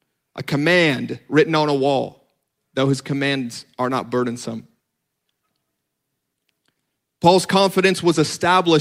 a command written on a wall though his commands are not burdensome. Paul's confidence was established